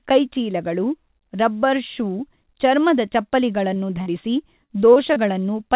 ಕೈಚೀಲಗಳು rubber shoe ಚರ್ಮದ ಚಪ್ಪಲಿಗಳನ್ನು ಧರಿಸಿ ದೋಷಗಳನ್ನು